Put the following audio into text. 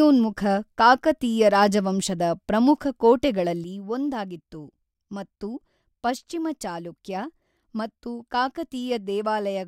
ಉದಯೋನ್ಮುಖ ಕಾಕತೀಯ ರಾಜವಂಶದ ಪ್ರಮುಖ ಕೋಟೆಗಳಲ್ಲಿ ಒಂದಾಗಿತ್ತು ಮತ್ತು ಪಶ್ಚಿಮ ಚಾಲುಕ್ಯ ಮತ್ತು ಕಾಕತೀಯ ದೇವಾಲಯಗಳ